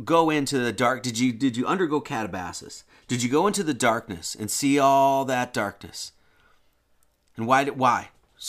go into the dark? Did you did you undergo catabasis? Did you go into the darkness and see all that darkness? And why? Why? So